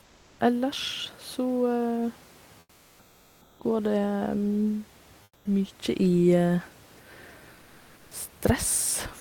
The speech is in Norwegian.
Ellers så går det m mye i stress